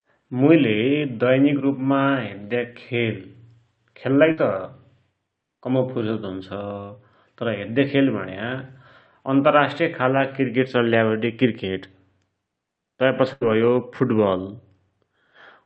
मुइले दैनिक रुपमा हेद्या खेल, खेल्लाकी त कमै फुर्सद हुन्छ, तर हेद्या खेल भुण्या अन्तराष्ट्रिय खालका क्रिकेट चलिर्या क्रिकेट, तैपाछा भयो फुटवल,